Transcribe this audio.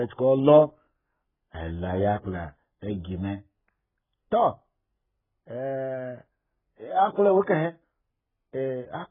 chuku do a lu aypla agi me tou akpla la wo eka he ah